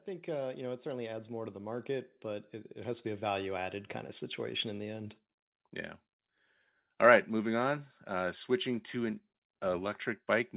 think uh, you know it certainly adds more to the market but it, it has to be a value added kind of situation in the end yeah all right moving on uh, switching to an electric bike